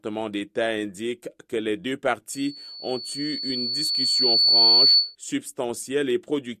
d'État indique que les deux parties ont eu une discussion franche, substantielle et